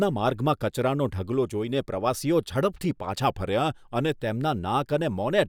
માર્ગમાં કચરાનો ઢગલો જોઈને પ્રવાસીઓ ઝડપથી પાછા ફર્યા અને તેમના નાક અને મોંને